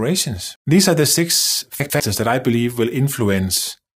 operations. These are the six factors that I believe will influence